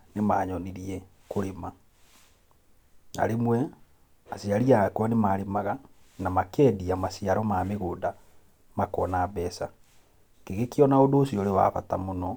nĩ manyonirie kũrĩma. Na rĩmwe, aciari akwa nĩmarĩmaga na makendia maciaro ma mĩgũnda makona mbeca, ngĩgĩkĩona ũndũ ũcio ũrĩ wa bata mũno